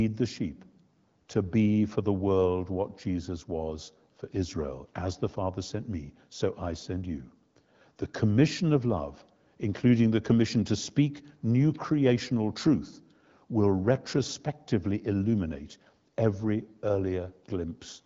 the sheep, to be for the world what Jesus was for Israel. As the Father sent me, so I send you. The commission of love, including the commission to speak new creational truth, will retrospectively illuminate every earlier glimpse